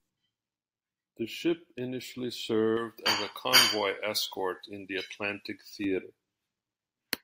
The ship initially served as a convoy escort in the Atlantic theatre.